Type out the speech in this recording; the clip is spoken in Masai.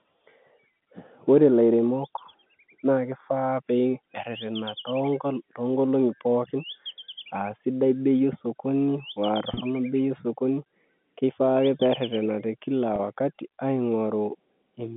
Ore ilairemok naa kifaa pee eererena nkolong'i pookin aa sidai bei osokoni oo aa torrono bei osokoni kifaa ake pee errerena te kila wakati aing'oru